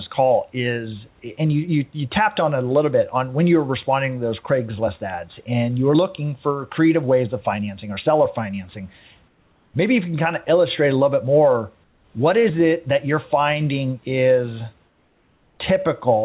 call, is and you you you tapped on it a little bit on when you were responding to those Craigslist ads and you were looking for creative ways of financing or seller financing. Maybe if you can kind of illustrate a little bit more, what is it that you're finding is typical?